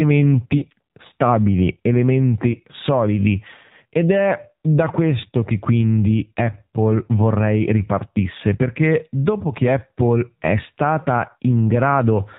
elementi stabili, elementi solidi ed è da questo che quindi Apple vorrei ripartisse, perché dopo che Apple è stata in grado